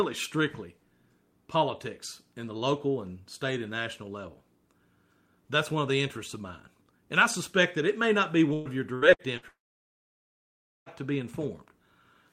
strictly politics in the local and state and national level. That's one of the interests of mine and I suspect that it may not be one of your direct interests, to be informed.